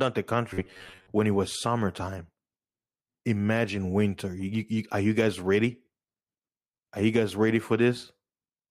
down the country when it was summertime imagine winter you, you, are you guys ready are you guys ready for this